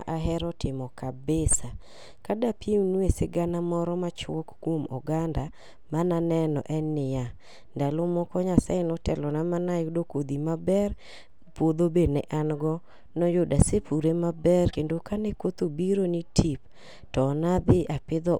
ahero timo kabisa Ka dapim nue sigana moro machuok kuom oganda, mane aneno en niya. Ndalo moko Nyasaye ne otelona mane ayudo kodhi maber puodho be ne an go. Ne oyudo asepure maber kendo kane kothe obiro ni tip, to nadhi apidho